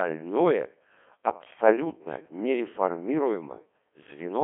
больное, абсолютно нереформируемое звено,